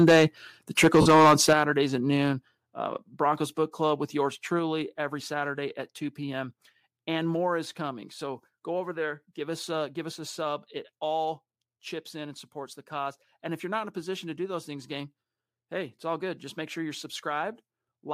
Sunday, the Trickle Zone on Saturdays at noon, uh, Broncos Book Club with yours truly every Saturday at 2 p.m. And more is coming. So go over there, give us a, uh, give us a sub. It all chips in and supports the cause. And if you're not in a position to do those things, gang, hey, it's all good. Just make sure you're subscribed,